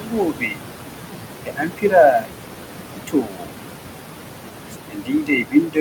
jangoowoɓe a amfira e kitoowo so ɓe ndidai bindol